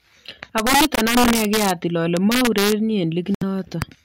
Ago nito amunee kiatil ole maaurereni eng ligit noto ".